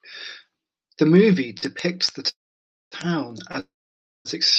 The movie depicts the town as extremely boring and